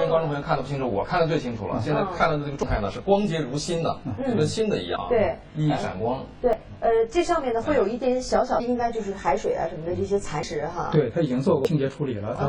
观众朋友看的不清楚，我看的最清楚了。现在看到的这个状态呢，是光洁如新的，就跟新的一样啊。对，熠熠闪光。对，呃，这上面呢会有一点小小应该就是海水啊什么的这些残石哈。对，它已经做过清洁处理了，但